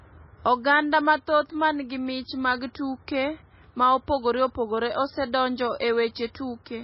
Oganda mathoth man gi mich mag tuke ma opogore opogore osedonjo e weche tuke